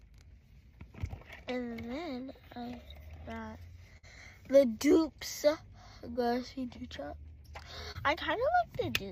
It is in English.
And then I got the dupes grocery dupe shop. I kind of like the